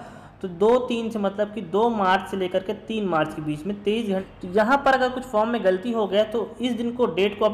तो दो तीन से मतलब कि दो मार्च से लेकर के तीन मार्च के बीच में तेईस घंटे तो यहाँ पर अगर कुछ फॉर्म में गलती हो गया तो इस दिन को डेट को आप